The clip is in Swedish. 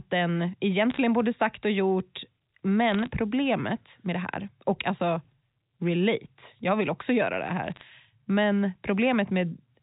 den egentligen borde sagt och gjort. Men problemet med det här, och alltså relate, jag vill också göra det här. Men problemet med